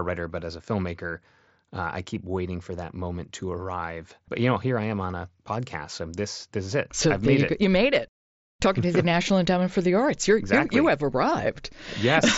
writer, but as a filmmaker, uh, I keep waiting for that moment to arrive. But you know, here I am on a podcast. So this this is it. So I've made you, it. you made it. Talking to the National Endowment for the Arts. You're, exactly. you you have arrived. Yes.